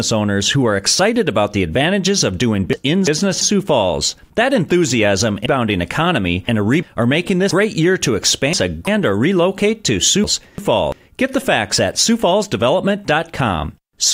owners who are excited about the advantages of doing business in Sioux Falls. That enthusiasm and a rebounding economy are making this a great year to expand or relocate to Sioux Falls. Get the facts at siouxfallsdevelopment.com. Sioux